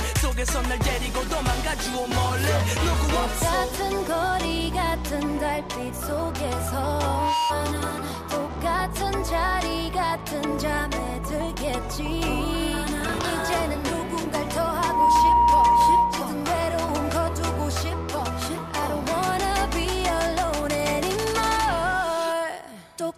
속에서 날 데리고 도망가주오 몰래 누구 없소 같은 거리 같은 달빛 속에서 같은 자리 같은 잠에 들겠지 이제는 누군가를 더 하고 싶어 지금 외로움 거두고 싶어 I don't wanna be alone anymore